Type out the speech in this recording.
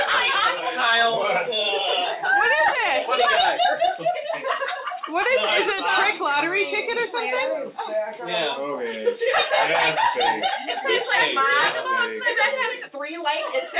Kyle. What is it? What is no, is it? A trick lottery oh, ticket or something? Oh, yeah. Oh, That's oh, fake. It's like my mom. It has three light incense.